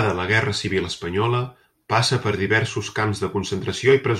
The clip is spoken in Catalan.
la Guerra Civil espanyola passa per diversos camps de concentració i